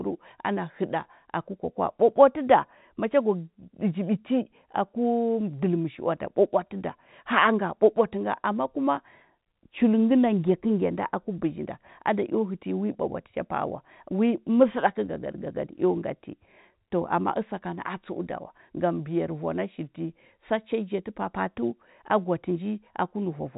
ana həda aku kwakwa’a bwabwatə ɗa macha gwa diji biti alai ɗol mashi’va nɗa bwabwa tə ɗa, ha. anga bwabwatə nga ama kuma chulə ngəna ngyekə ngyanda aku ɓyi nɗa aɗa eo həti nyi wi bwabwatə cha pa’a wa wi məsəɗakə gagadə gagadə eo ngati to ama əsakana atsəu ɗawa ngam biyar vu ana sa chanjati papatu agwa tinjiaku nə vua